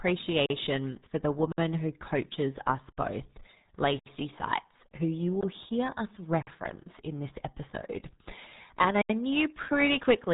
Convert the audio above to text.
appreciation for the woman who coaches us both. Lacey Sites, who you will hear us reference in this episode. And I knew pretty quickly